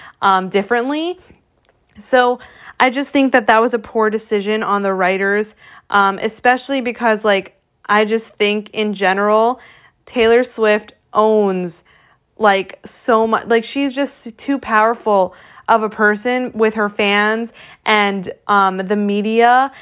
um, differently so i just think that that was a poor decision on the writers um, especially because like i just think in general taylor swift owns like so much like she's just too powerful of a person with her fans and um, the media